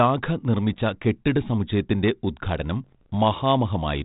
ശാഖാ നിർമ്മിച്ച കെട്ടിട സമുച്ചയത്തിന്റെ ഉദ്ഘാടനം മഹാമഹമായിരുന്നു